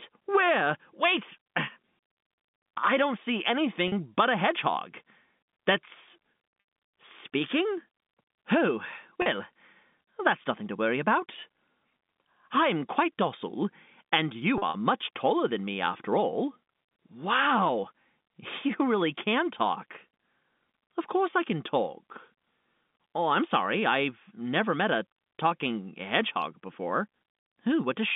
Where? Wait! I don't see anything but a hedgehog. That's. speaking? Oh, well, that's nothing to worry about. I'm quite docile, and you are much taller than me after all. Wow, you really can talk. Of course I can talk. Oh, I'm sorry, I've never met a talking hedgehog before. Oh, what a